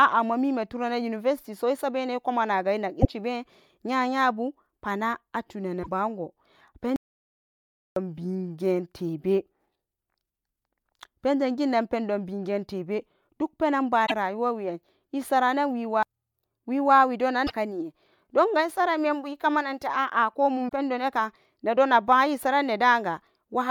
a'a mamime turan a university so isabenen ikoma naga inag iskancibe ya yabu pana atunenen bumbago, pendonbinge tebe, ten janginan pendonbi getebe duk penan iba rayuwa weran isaranan wiwawi donan nakaniye dongan insaran membu ikamanen te a'ako mumvirandon pendo neka nedona ba isaran nedaga wawi